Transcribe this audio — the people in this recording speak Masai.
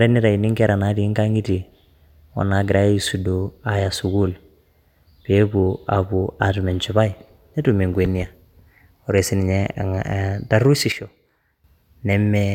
neitaini inkera natii inkang'itie o naagirai aisudoo aya sukuul peepo aapo aatum enchipai netum enkwenia ,ore si ninye enkaroishisho nemee